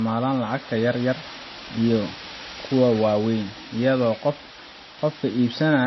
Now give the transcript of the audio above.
isticmaalaan lacagta yar iyo kuwa waaweyn, iyadoo qofka iibsanaya